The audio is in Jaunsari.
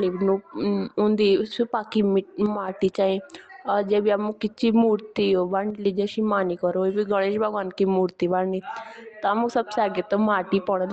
बिनु